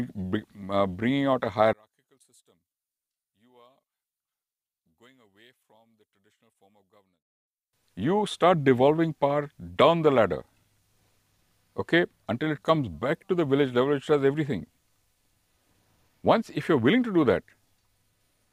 bring, uh, bringing out a hierarchical system, you are going away from the traditional form of governance. You start devolving power down the ladder, okay, until it comes back to the village level, which does everything. Once, if you're willing to do that,